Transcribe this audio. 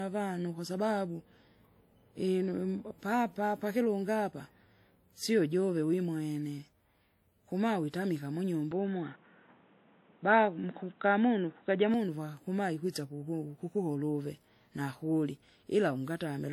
navanu kwasababu inu- imu- upapa pakilunga apa, sio juve wimwene, kumaa witamika munyumba umwa, ba- mkumunu kukaja munu vakakuma ikwitsa kuku kukuva uluve nakulye ila ungatamile